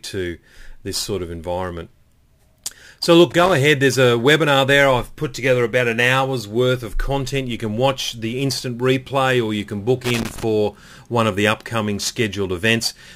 to this sort of environment. So look, go ahead. There's a webinar there. I've put together about an hour's worth of content. You can watch the instant replay or you can book in for one of the upcoming scheduled events.